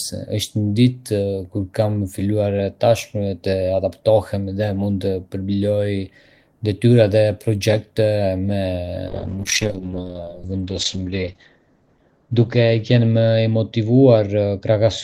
Është një ditë kur kam filluar tashmë të adaptohem, dhe mund të përballoj detyra dhe projekte me më shumë vendosmëri, duke qenë më i motivuar krahasuar